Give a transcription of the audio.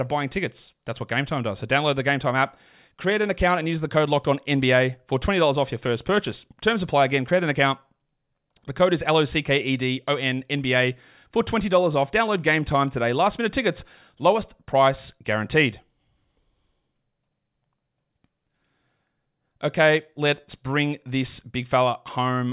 of buying tickets. That's what Game Time does. So download the Game Time app, create an account, and use the code locked on NBA for $20 off your first purchase. Terms apply again, create an account, the code is L O C K E D O N N B A for $20 off. Download game time today. Last minute tickets, lowest price guaranteed. Okay, let's bring this big fella home.